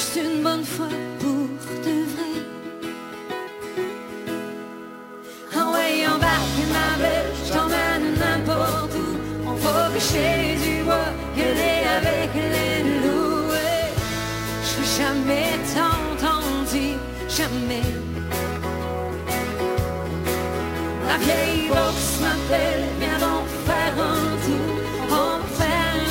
une bonne fois pour Ma belle, je t'emmène n'importe où. On va pêcher du bois, gueuler avec les loups. Je veux jamais t'entendu jamais. La vieille boxe m'appelle, viens en faire un tour. On va faire